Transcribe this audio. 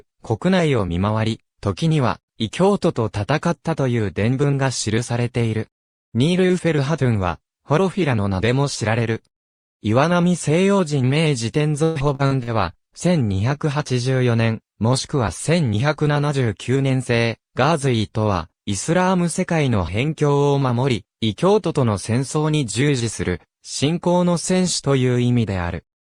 国内を見回り、時には異教徒と戦ったという伝聞が記されている。ニール・フェルハトゥンは、ホロフィラの名でも知られる。岩波西洋人明治天蔵保版では、1284年、もしくは1279年生、ガーズイとは、イスラーム世界の辺境を守り、異教徒との戦争に従事する、信仰の戦士という意味である。